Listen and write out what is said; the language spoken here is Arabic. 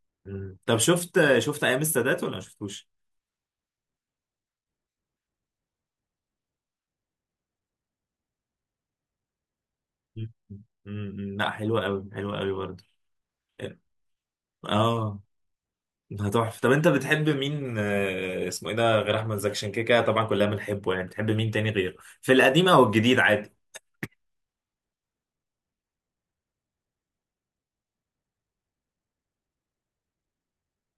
مم. طب شفت شفت ايام السادات ولا ما شفتوش؟ مم. مم. لا حلوه قوي حلوه قوي برضه اه ده تحفه طب انت بتحب مين آه، اسمه ايه ده غير احمد زكي عشان كده كده طبعا كلنا بنحبه يعني بتحب مين تاني غيره في القديم او الجديد عادي